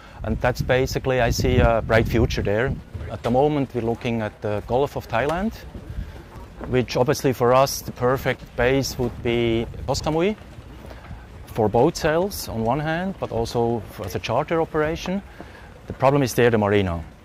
And that's basically, I see a bright future there. At the moment, we're looking at the Gulf of Thailand, which obviously for us the perfect base would be Koh Samui for boat sales on one hand, but also as a charter operation. The problem is there the marina,